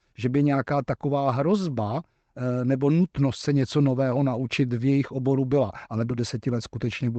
že by nějaká taková hrozba, Eh, nebo nutnost se něco nového naučit v jejich oboru byla, ale do deseti let skutečně